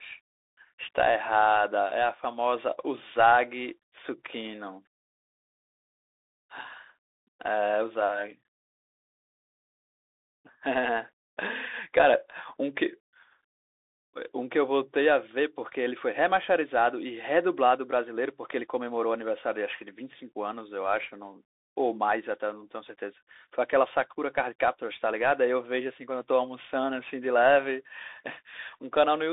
está errada. É a famosa Usagi Tsukino. É, Usagi. Cara, um que, um que eu voltei a ver porque ele foi remasterizado e redublado brasileiro, porque ele comemorou o aniversário, acho que de 25 anos, eu acho, não, ou mais até, não tenho certeza. Foi aquela Sakura Card Captors, tá ligado? Aí eu vejo assim quando eu tô almoçando, assim, de leve, um canal no